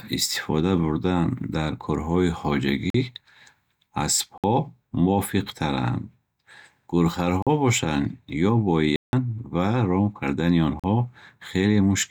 истифода бурдан дар корҳои хоҷагӣ аспҳо мувофиқтаранд. Гурхарҳо бошанд ёбоиянд ва ром кардани онҳо хеле мушкил